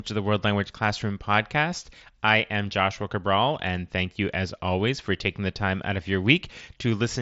to the World Language Classroom podcast. I am Joshua Cabral, and thank you as always for taking the time out of your week to listen